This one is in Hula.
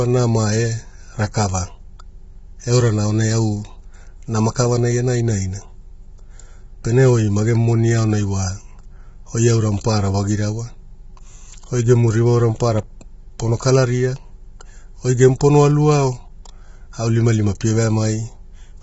nama e rakava. Eorana aonai au nama kavanai ana inaina, pene oi magemu moni aonai wa, oi aura mapaara wagira wa, oi gemu ririwa aura mapaara pono kalaria, oi gemu pono alu ao aulimalima pia veamai,